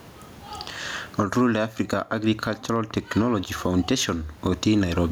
Olturrurr le Africa Agricultural Technology Foundation otii Nairobi.